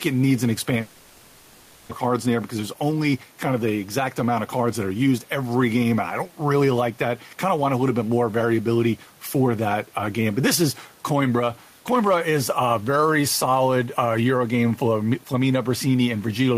it needs an expansion cards in there because there's only kind of the exact amount of cards that are used every game, and I don't really like that. Kind of want a little bit more variability for that uh, game. But this is Coimbra Coimbra is a very solid uh, Euro game for Flaminia Brasini and Virgilio